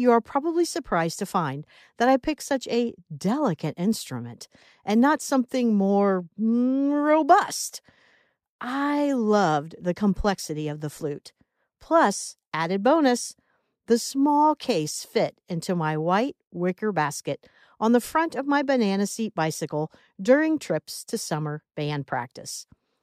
you are probably surprised to find that I picked such a delicate instrument and not something more mm, robust. I loved the complexity of the flute. Plus, added bonus, the small case fit into my white wicker basket on the front of my banana seat bicycle during trips to summer band practice.